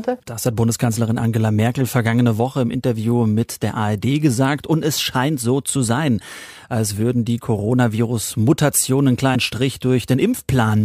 Das hat Bundeskanzlerin Angela Merkel vergangene Woche im Interview mit der ARD gesagt. Und es scheint so zu sein, als würden die Coronavirus-Mutationen einen kleinen Strich durch den Impfplan